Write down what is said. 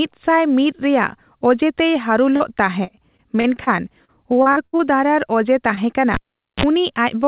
ᱢᱤᱫᱥᱟᱭ ᱢᱤᱫ ᱨᱮᱭᱟᱜ ᱚᱡᱮᱛᱮᱭ ᱦᱟᱨᱩᱞᱚᱜ ᱛᱟᱦᱮᱸ, ᱢᱮᱱᱠᱷᱟᱱ ᱳᱭᱟᱨᱠᱩᱫᱟᱨᱟᱨ ᱚᱡᱮ ᱛᱟᱦᱮᱸ ᱠᱟᱱᱟ, ᱩᱱᱤ ᱟᱡ